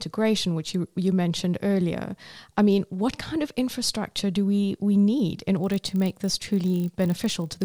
integration, which you, you mentioned earlier? I mean, what kind of infrastructure do we, we need in order to make this truly beneficial to the